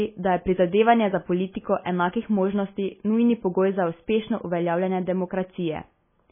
da je prizadevanje za politiko enakih možnosti nujni pogoj za uspešno uveljavljanje demokracije.